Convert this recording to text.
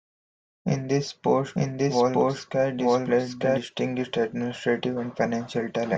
In this post Volynsky displayed distinguished administrative and financial